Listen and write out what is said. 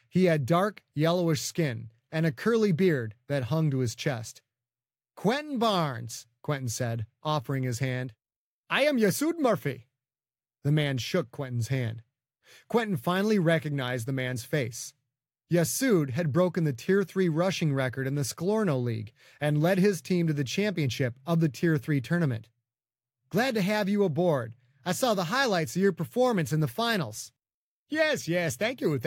He had dark, yellowish skin and a curly beard that hung to his chest. Quentin Barnes, Quentin said, offering his hand. I am Yassoud Murphy. The man shook Quentin's hand. Quentin finally recognized the man's face. Yassoud had broken the Tier 3 rushing record in the Sklorno League and led his team to the championship of the Tier 3 tournament. Glad to have you aboard. I saw the highlights of your performance in the finals. Yes, yes, thank you,